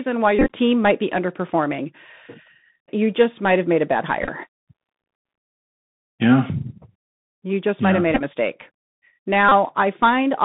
reason why your team might be underperforming. You just might have made a bad hire. Yeah. You just yeah. might have made a mistake. Now, I find